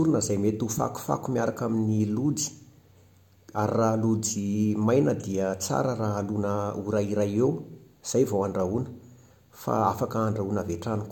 izay mety ho fakofako miaraka amin'ny lojy. Ary raha lojy maina dia tsara raha alona ora iray eo, izay vao andrahoina. Fa afaka andrahoina avy hatrany